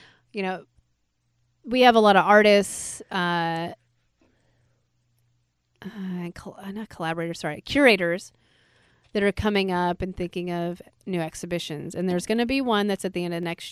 you know, we have a lot of artists, uh, uh, col- uh, not collaborators, sorry, curators that are coming up and thinking of new exhibitions. And there's going to be one that's at the end of next